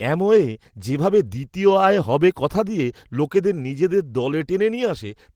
Amway যেভাবে দ্বিতীয় আয় হবে কথা দিয়ে লোকদের নিজদের দলে টেনে নিয়ে আসে